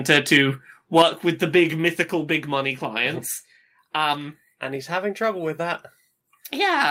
to work with the big mythical big money clients. Um, and he's having trouble with that. Yeah,